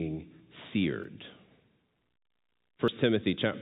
being seared. 1 Timothy chapter